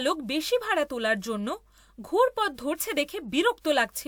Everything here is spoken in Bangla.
বেশি ভাড়া তোলার জন্য ঘুর পথ ধরছে দেখে বিরক্ত লাগছিল।